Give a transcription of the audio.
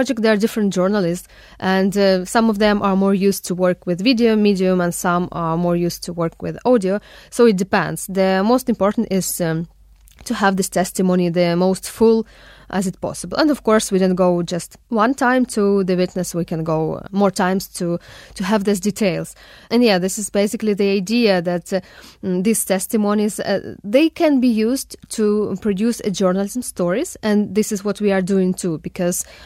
project there are different journalists, and uh, some of them are more used to work with video medium, and some are more used to work with audio. So it depends. The most important is um, to have this testimony, the most full as it possible. And of course, we don't go just one time to the witness. We can go more times to to have these details. And yeah, this is basically the idea that uh, mm, these testimonies uh, they can be used to produce a journalism stories, and this is what we are doing too. Because